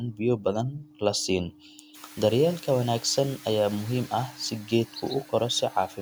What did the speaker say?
biyo badan la siin. Daryeelka wanaagsan ayaa muhiim ah si geedku u koro si caafimaad